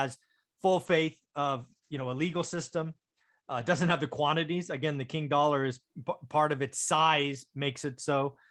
full faith of you know a legal system uh, doesn't have the quantities. Again, the king dollar is p- part of its size makes it so.